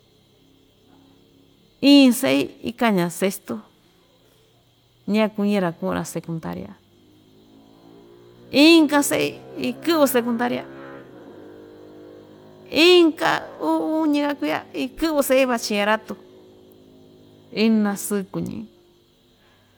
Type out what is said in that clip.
iin seꞌi ikaña sestu, ñakuñi‑ra kuꞌu‑ra sekundaria inka seꞌi ikɨꞌvɨ sekundaria, inka uu uñi‑ka kuiya, ikɨꞌvɨ seꞌi vachilleratu ina sɨɨ kuñi